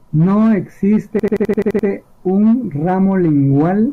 No existe un "ramo lingual"